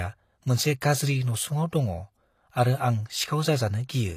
मोनसे गाज्रि नसुङाव दङ आरो आं सिखाव जाजानो गियो।